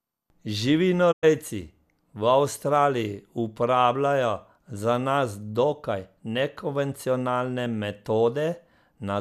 Živinorejci v Avstraliji uporabljajo za nas dokaj nekonvencionalne metode